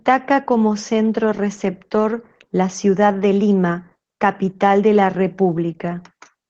Destaca como centro receptor la ciudad de Lima, Capital de la República.